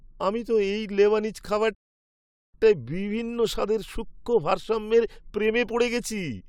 আমি তো এই লেবানিজ খাবারটায় বিভিন্ন স্বাদের সূক্ষ্ম ভারসাম্যের প্রেমে পড়ে গেছি।